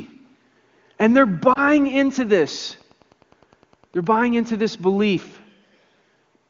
and they're buying into this. They're buying into this belief,